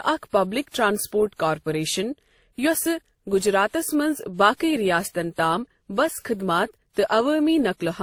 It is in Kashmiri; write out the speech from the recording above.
اكھ پبلِک ٹرانسپوٹ كارپوریشن یۄسہٕ گٗجراتس منز تہٕ باقی رِیاستن تام بس خدمات تہٕ عوٲمی نقل و